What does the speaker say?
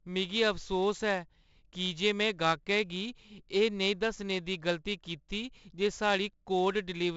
मिगी अफसोस ऐ की जे में गाह्कै गी एह् नेईं दस्सने दी गलती कीती जे साढ़ी कोड डलीवरी